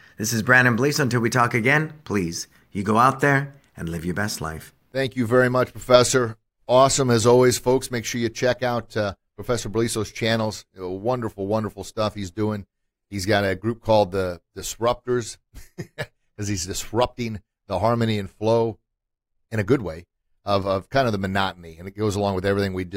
This is Brannon Beliso. Until we talk again, please, you go out there and live your best life. Thank you very much, Professor. Awesome as always, folks. Make sure you check out uh, Professor Beliso's channels. You know, wonderful, wonderful stuff he's doing. He's got a group called the Disruptors because he's disrupting the harmony and flow in a good way of, of kind of the monotony. And it goes along with everything we just